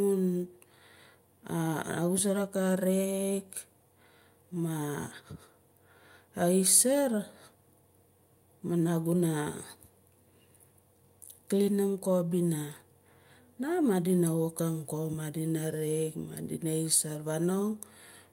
amun nagu suruk arake ma aiisoar ma naguna klinim ko abina ma madina wokang ko madina rake madina issaar fanong